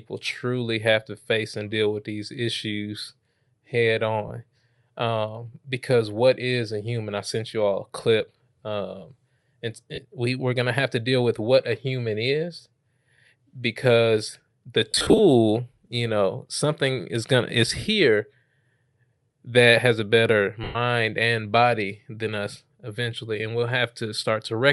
people truly have to face and deal with these issues head on um, because what is a human i sent you all a clip um, and we, we're going to have to deal with what a human is because the tool you know something is going to is here that has a better mind and body than us eventually and we'll have to start to